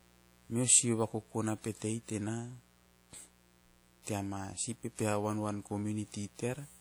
o meho si vakokona petei tena teama si pepeha wanwan community teara